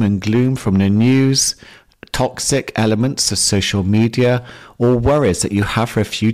and gloom from the news, toxic elements of social media, or worries that you have for a future